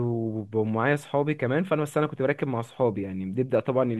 وب- ومعايا اصحابي كمان فانا بس انا كنت براكب مع اصحابي يعني بنبدا طبعا اليوم